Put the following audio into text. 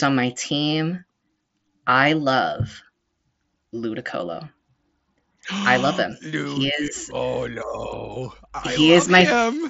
on my team. I love Ludicolo. I love him. Luke. He is. Oh no! I he is my him.